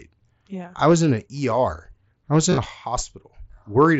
Yeah. I was in an ER, I was in a hospital, worried